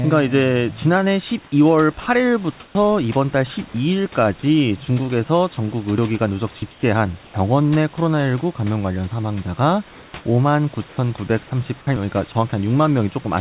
그러니까 이제 지난해 12월 8일부터 이번 달 12일까지 중국에서 전국 의료기관 누적 집계한 병원 내 코로나19 감염 관련 사망자가 5만 9,938명, 그러니까 정확히 한 6만 명이 조금 안